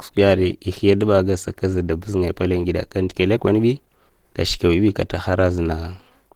skwiya nri nka nhiya nduba gadsa kaza dwo bizngaya palay ngide ka ndeka lekone bi nka nshke nwiya bi kata hara zuna